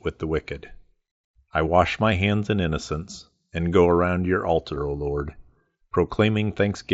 with the wicked. I wash my hands in innocence, and go around your altar, O Lord, proclaiming thanksgiving